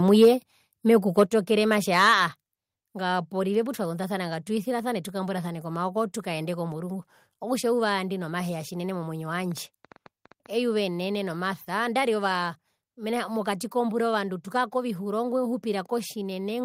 muye matje aahaa porive putwazundasana ngatwisirasane tukamburasane komaoko tukaende komurungu okutja eyuva ndimomaheya tjinene momwinyo wandje, eyuva enene nomasa nandarire ovaa mena rokutja mokati kombura ovandu tukara kovihuro ingwi uhupira kotjinene